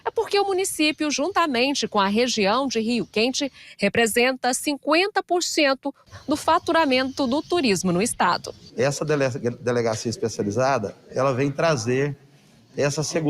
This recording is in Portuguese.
é porque o município, juntamente com a região de Rio Quente, representa 50% do faturamento do turismo no estado. Essa delegacia especializada, ela vem trazer essa